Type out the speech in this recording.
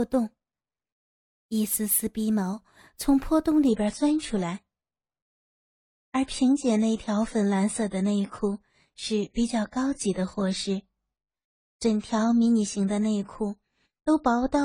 洞，一丝丝鼻毛从破洞里边钻出来。而萍姐那条粉蓝色的内裤是比较高级的货式，整条迷你型的内裤都薄到